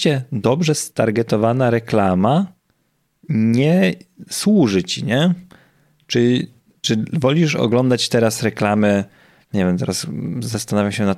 dobrze stargetowana reklama nie służy ci, nie? Czy, czy wolisz oglądać teraz reklamy? Nie wiem, teraz zastanawiam się nad